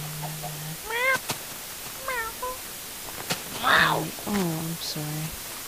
My bad. Meow. Oh, I'm sorry.